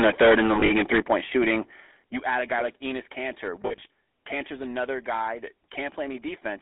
or third in the league in three point shooting. You add a guy like Enes Kanter, which Kanter's another guy that can't play any defense,